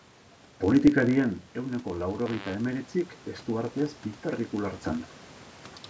Politikarien ehuneko laurogeita hemeretzik ez du arteaz piperrik ulertzen.